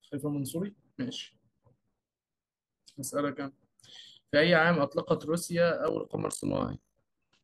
خليفة منصوري ماشي هسألك أنا في أي عام أطلقت روسيا أول قمر صناعي؟